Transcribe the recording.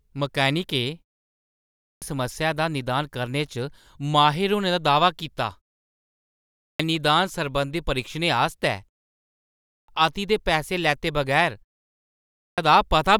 मैकेनिकें समस्याएं दा निदान करने च माहिर होने दा दाह्‌वा कीता 'नैनिदान सरबंधी परीक्षणें' आस्तै अति दे पैसे लैते बगैर दा पता